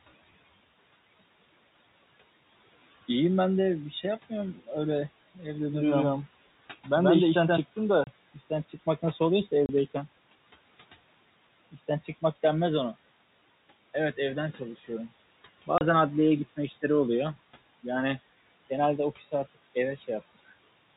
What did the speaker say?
İyiyim ben de bir şey yapmıyorum. Öyle evde duruyorum. Ben de işten çıktım da işten çıkmak nasıl oluyorsa evdeyken. İşten çıkmak denmez ona. Evet evden çalışıyorum. Bazen adliyeye gitme işleri oluyor. Yani genelde ofisi artık eve şey yaptık.